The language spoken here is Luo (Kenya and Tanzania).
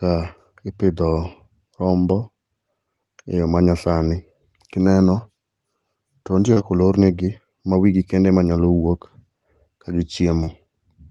ipidho rombo e yoo manyasani. Kineno, to ntie kaka olornegi mawigi kende ema nyalo wuok kagichiemo.